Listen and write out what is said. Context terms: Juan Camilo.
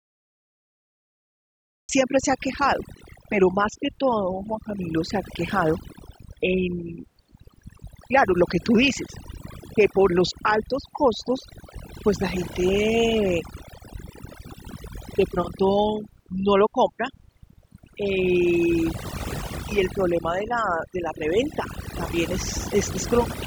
también siempre se ha quejado, pero más que todo, Juan Camilo se ha quejado en, claro, lo que tú dices, que por los altos costos, pues la gente de pronto no lo compra. eh, Y el problema de la, de la reventa también es, es descontrolado,